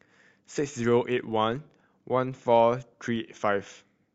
six zero eight one one four three five